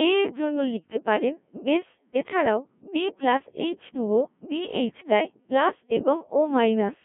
এ এর জন্য লিখতে পারেন বেস এছাড়াও বি প্লাস এইচটুও বিএইচ দেয় প্লাস এবং ও মাইনাস।